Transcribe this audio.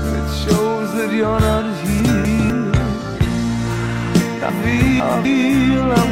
It shows that you're not here